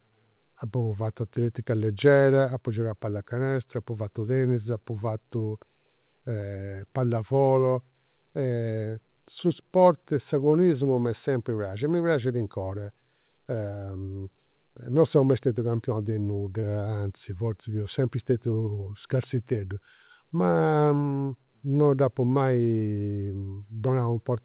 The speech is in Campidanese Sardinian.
apu fatu atletica leggera, apu giogau a pallacanestro, apu fatu tennis, apu fatu pallavolo. Su sport, s'agonismu m'est sempri praxiu e mi praxit 'ncora. Non seu mai stetiu campioni de nudda, anzis forzis fiu sempri scarsiteddu, ma non dd'apu mai donau importanza